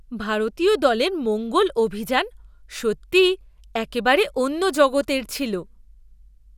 ভারতীয় দলের মঙ্গল অভিযান সত্যিই একেবারে অন্য জগতের ছিল!